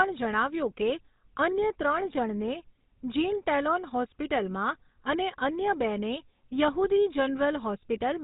પણ જણાવ્યુંં કે અન્ય ત્રણ જણને જીન ટેલોન હોસ્પિટલમાં અને અન્ય બેને યહૂદી જનરલ હોસ્પિટલમાં